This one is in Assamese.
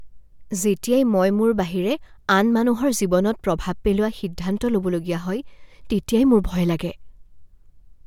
যেতিয়াই মই মোৰ বাহিৰে আন মানুহৰ জীৱনত প্ৰভাৱ পেলোৱা সিদ্ধান্ত ল'বলগীয়া হয় তেতিয়াই মোৰ ভয় লাগে।